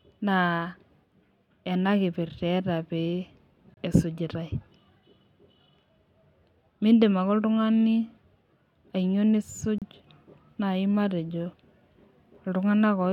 naa ena kipirta eeta pee esujutai. Miindim ake iltungani ainyoo nisuj nai metejo iltunganak